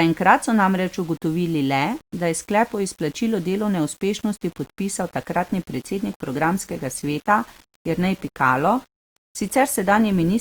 Zaenkrat so namreč ugotovili le, da je sklep o izplačilu delovne uspešnosti podpisal takratni predsednik programskega sveta Jernej Pikalo, sicer sedanji